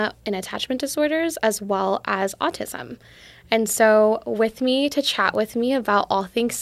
and attachment disorders, as well as autism. And so, with me to chat with me about all things